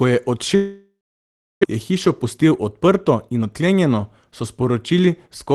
Ko je odšel je hišo pustil odprto in odklenjeno, so sporočili s